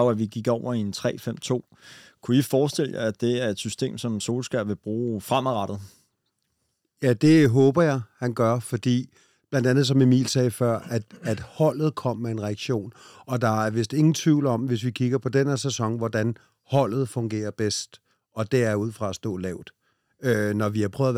jo, at vi gik over i en 3-5-2. Kunne I forestille jer, at det er et system, som Solskjaer vil bruge fremadrettet? Ja, det håber jeg, han gør, fordi blandt andet som Emil sagde før, at, at holdet kom med en reaktion. Og der er vist ingen tvivl om, hvis vi kigger på den her sæson, hvordan holdet fungerer bedst, og det er ud fra at stå lavt øh, når vi har prøvet at